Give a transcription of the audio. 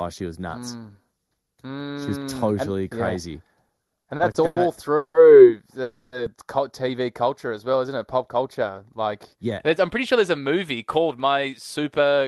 "Oh, she was nuts. Mm. She was mm. totally and, crazy." Yeah. And that's okay. all through the TV culture as well, isn't it? Pop culture, like yeah. I'm pretty sure there's a movie called My Super